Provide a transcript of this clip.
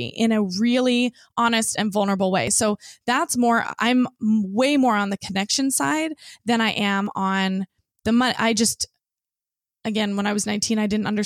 in a really honest and vulnerable way. So that's more, I'm way more on the connection side than I am on the money. I just, again, when I was 19, I didn't